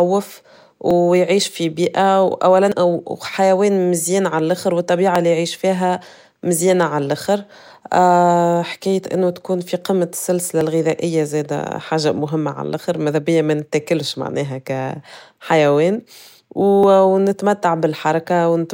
يخوف، ويعيش في بيئة وأولا أو حيوان مزيان عالآخر والطبيعة اللي يعيش فيها مزيانة عالآخر حكيت انو تكون في قمة السلسلة الغذائية زادا حاجة مهمة عالآخر ماذا بيا ما نتاكلش معناها كحيوان وونتمتع بالحركة